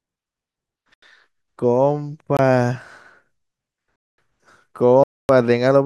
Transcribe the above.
compa, compa, téngalo